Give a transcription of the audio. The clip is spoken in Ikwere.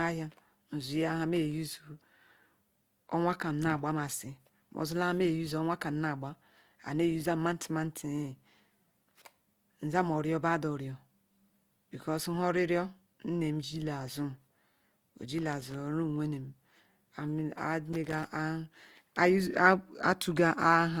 ahia nzuhyia nhemeje oruse-u owah kam na gbamasi ozila nhe me jo or- use-u owah kam na agba ayi neh use- ah nmati nmati nzama ario badu orio because nhe ori-rio nnem jila zu ojila zu umu wene ah ah mega ah izu ayi tuga ayi